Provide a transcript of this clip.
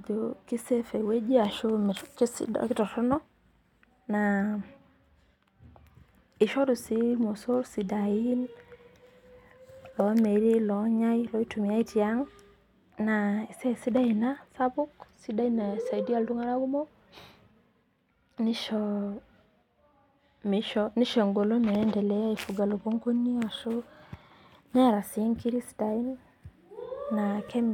ajo kei save eweji aashu kesi keitoronok naa eishoru sii irmosor sidain oomiri, loonyae, oitumiai tiiang' naa esiai inaa sapuk sidai naisaidia iltung'anak kumok neishoo meishoo engolon peiendelea aifuga ilukunguni arashu Neeta sii inkirik sidain naa